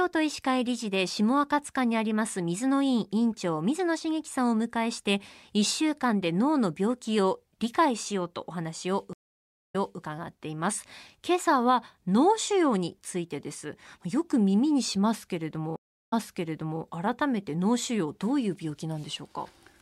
都医師会理事で下赤塚にあります水野委員委員長、水野茂樹さんをお迎えして、1週間で脳の病気を理解しようとお話を伺っています。今朝は脳腫瘍についてです。よく耳にしますけれども、改めて脳腫瘍どういう病気なんでしょうか